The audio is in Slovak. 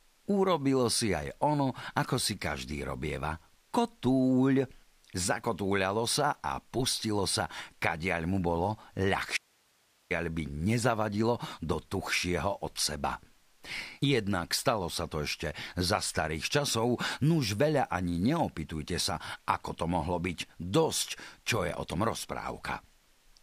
urobilo si aj ono, ako si každý robieva. Kotúľ. Zakotúľalo sa a pustilo sa, kadiaľ mu bolo ľahšie, kadiaľ by nezavadilo do tuchšieho od seba. Jednak stalo sa to ešte za starých časov, nuž veľa ani neopýtujte sa, ako to mohlo byť, dosť, čo je o tom rozprávka.